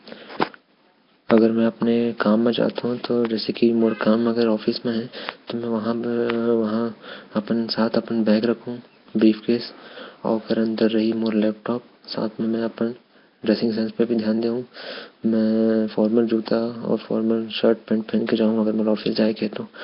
अगर में कोई दफ़्तर में काम करहुँ। तो में अपन साथ एक बैग रखूं जेकर में मोर लैपटॉप होही। साथ मे अपन कपड़ा में ध्यान देहु। जो कि मोर दफ्तर लायक होही। अगर मोके क्षेत्र कार्य मे नियुक्त कर